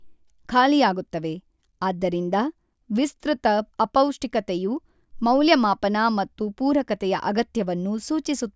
ಖಾಲಿಯಾಗುತ್ತವೆ, ಆದ್ದರಿಂದ ವಿಸ್ತೃತ ಅಪೌಷ್ಟಿಕತೆಯು ಮೌಲ್ಯಮಾಪನ ಮತ್ತು ಪೂರಕತೆಯ ಅಗತ್ಯವನ್ನು ಸೂಚಿಸುತ್ತದೆ.